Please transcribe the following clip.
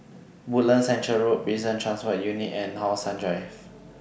Woodlands Centre Road Prison Transport Unit and How Sun Drive